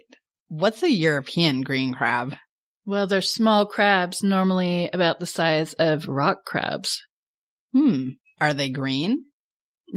what's a European green crab? Well, they're small crabs, normally about the size of rock crabs. Hmm. Are they green?